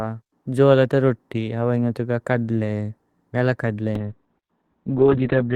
ജോലത രോത്തി, അവൈനു ഥുക്ക കദ്ലേ നേല। കദ്ലേ ഗോധിത